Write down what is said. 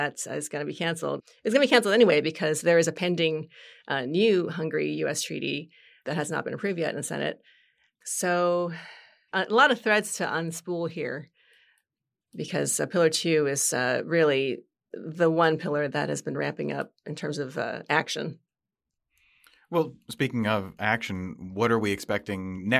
that uh, is going to be canceled is going to be canceled anyway because there is a pending uh, new Hungary-U.S. treaty that has not been approved yet in the Senate. So a lot of threads to unspool here because uh, Pillar Two is uh, really the one pillar that has been ramping up in terms of uh, action. Well, speaking of action, what are we expecting